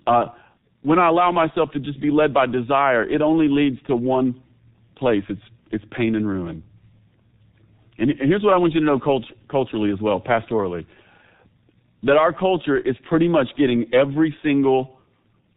Uh, when I allow myself to just be led by desire, it only leads to one place it's, it's pain and ruin. And here's what I want you to know cult- culturally as well, pastorally that our culture is pretty much getting every single